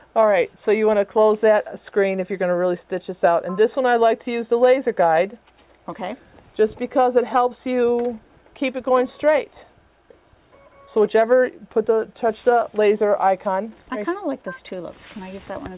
All right, so you want to close that screen if you're going to really stitch this out. And this one I like to use the laser guide. Okay. Just because it helps you keep it going straight. So whichever, put the touch the laser icon. I kind of like those tulips. Can I use that one